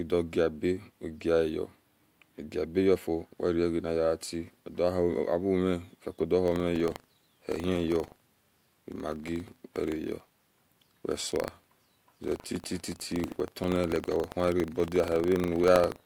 udiogaba wegiayo uagigiebeyofio weregana niyetie wediohaumi fiodahumiyo enieyo maggi werayo wesoa zie titi titi wetonahiluga we wonrega badia nia